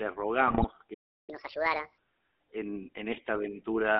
le rogamos que nos ayudara en, esta aventura